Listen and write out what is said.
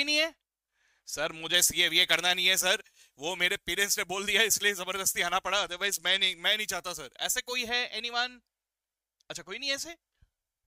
नहीं है सर मुझे सीए वीए करना नहीं है सर वो मेरे पेरेंट्स ने बोल दिया इसलिए जबरदस्ती आना पड़ा अदरवाइज मैं नहीं मैं नहीं चाहता सर ऐसे कोई है एनीवन अच्छा कोई नहीं ऐसे